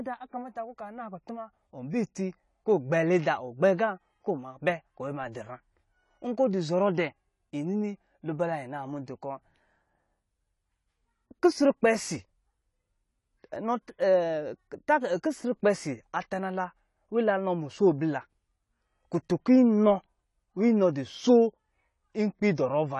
mada akamata kɔ ɔka naa kutuma nbc itsi kɔ gbɛ leda ɔgbɛ aga kɔ bɛ madɔ ra nkɔ zɔrɔ dɛ lubala yi ana mudu kɔ wa kustrukpɛ si atana la nwa ila nɔ muso ablila kɔtun kɔ iwɔ du so nkpi dɔrɔ ava